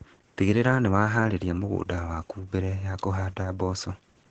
Tigĩrĩra nĩ waharĩria mũgũnda wako mbere ya kũhanda mboco.